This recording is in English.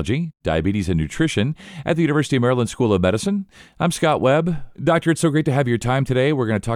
Diabetes and Nutrition at the University of Maryland School of Medicine. I'm Scott Webb. Doctor, it's so great to have your time today. We're going to talk